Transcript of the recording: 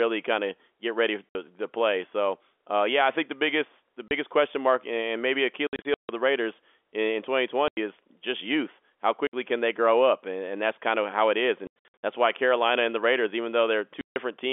really kind of get ready to, to play. So uh, yeah, I think the biggest the biggest question mark and maybe Achilles heel for the Raiders in, 2020 is just youth. How quickly can they grow up? And, and that's kind of how it is, and that's why Carolina and the Raiders, even though they're two different